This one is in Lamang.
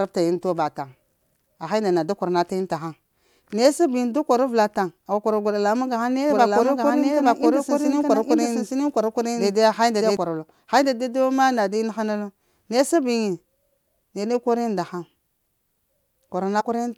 kwarabta yiŋ ŋ to ba taŋ,? Ha unda na da kwara na tayiŋ tahaŋ, naye sab yiŋ da kor avəla taŋ awa kwara gwaɗa lamuŋ gahaŋ na ye va kore kor yiŋ kana inda sən səna yiŋ kwara kwara yiŋ daidai ya ha inda daiwo da kwara lo ha unda daidayu ma na da ina hana lo naye sab yiŋi neɗe kor yiŋ nda haŋ kwara na kwara yiŋ